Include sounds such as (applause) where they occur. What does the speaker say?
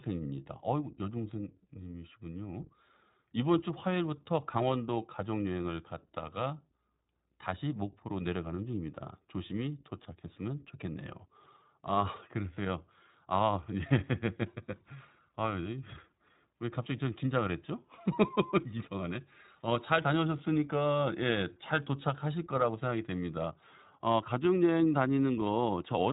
여중생입니다. 어이구, 여중생님이시군요. 이번 주 화요일부터 강원도 가족여행을 갔다가 다시 목포로 내려가는 중입니다. 조심히 도착했으면 좋겠네요. 아, 그러세요. 아, 예. (laughs) 아, 유왜 갑자기 전 긴장을 했죠? (laughs) 이상하네. 어, 잘 다녀오셨으니까, 예, 잘 도착하실 거라고 생각이 됩니다. 어, 가족여행 다니는 거, 저